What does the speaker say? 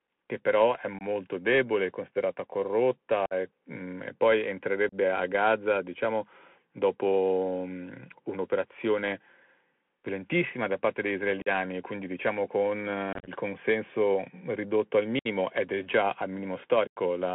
che però è molto debole, è considerata corrotta e, mh, mm, e poi entrerebbe a Gaza, diciamo, dopo mh, mm, un'operazione violentissima da parte degli israeliani, quindi diciamo con eh, il consenso ridotto al minimo ed è già al minimo storico.